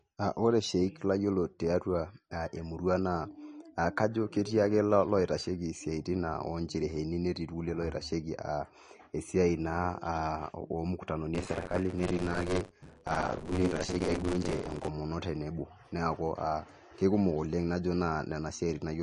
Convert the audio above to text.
Ore shiek layiolo tiatua emurua naa kajo ketii ake loitasheki siaitin onchereeni netii irkulie oitasheki naa siaitin esirkali netii irkulie oitasheki ake duo ninche enkomono. Neeku keikumok oleng naa kajo nena siaitin nayiolo